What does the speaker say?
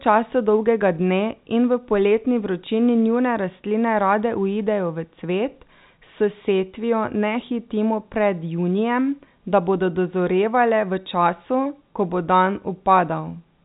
času dolgega dne in v poletni vročini njune rastline rade uidejo v cvet, s setvijo ne hitimo pred junijem, da bodo dozorevale v času, ko bo dan upadal.